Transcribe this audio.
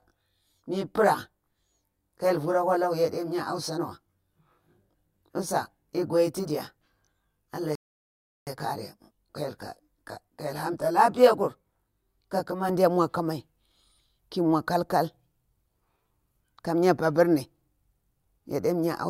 mi para ka hyel vura kwa laku yamiye hausan wa. usa lk gwadi tidi ya allah yakari ku, kaka hyel hamta, lafiyaku, ka ƙumade nmwa ƙumi ki nmwa ƙal- kal ka miya pabur ni, ya miya